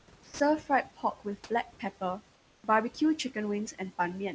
Stir Fried Pork With Black Pepper barbecue chicken wings and Ban Mian